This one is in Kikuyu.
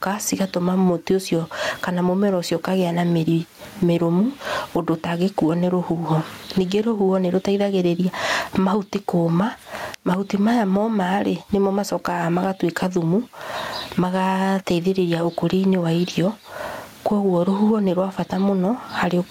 cigatũma mũtĩ ũcio, kana mũmera ũcio ũkagĩa na mĩri mĩrũmu ũndũ ũtangĩkuuo nĩ rũhuho. Ningĩ rũhuho nĩ rũteithagĩrĩria mahuti kũũma. Mahuti maya momarĩ, nĩmo macokaga magatuĩka thumu, magateithĩrĩria ũkũria-inĩ wa irio. Koguo rũhuho nĩ rwabata mũno harĩ